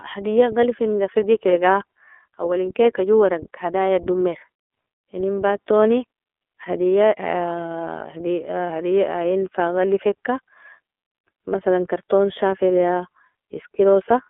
hadia galifinga firgikiga awalinkelka jo warag hadaia domir, eninbatani hadia ienfa galifeka masalan karton shafil iskirosa,